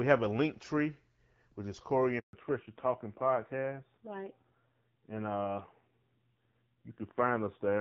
we have a link tree, which is Corey Patricia Talking Podcast. Right. And uh you can find us there.